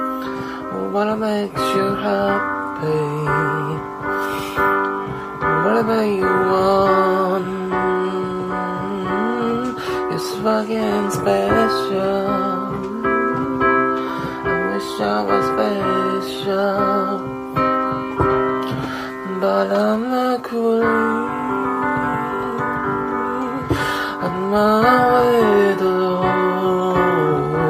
What makes you happy? Whatever you want it's fucking special. I wish I was better.